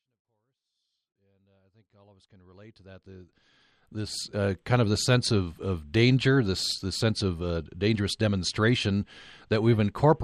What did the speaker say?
of course, and uh, I think all of us can relate to that. The this uh, kind of the sense of, of danger, this the sense of uh, dangerous demonstration that we've incorporated